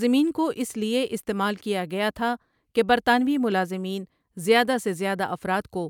ملازمین کو اس لئے استعمال کیا گیا تھا کہ برطانوی ملازمین زیادہ سے زیادہ افراد کو